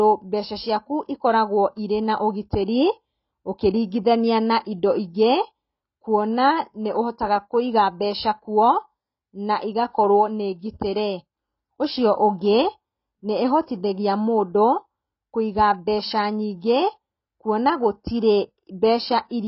mbeca ciaku ikoragwo na ũgitĩri, ũkĩringithania na indo ingĩ, kwona nĩ ũhotaga kũiga mbeca kuo, na igakorwo nĩ ngitĩre. Ũcio ũngĩ, nĩ ĩhotithagia mũndũ, kũiga mbeca nyingĩ, kwona gũtirĩ mbeca